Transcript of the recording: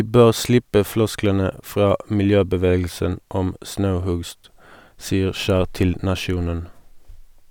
bør slippe flosklene fra miljøbevegelsen om snauhugst, sier Kjær til Nationen.